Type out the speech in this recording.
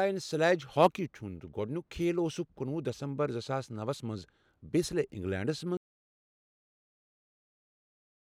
line sledge hockey ہُنٛد گۄڈنیک کھیل اوسُکھ کُنوُہ دسمبر زٕساس نوَس منٛز بسلے، انگلینڈس منٛز